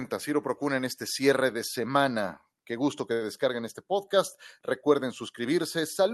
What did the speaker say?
cuenta. Ciro Procuna en este cierre de semana. Qué gusto que descarguen este podcast. Recuerden suscribirse.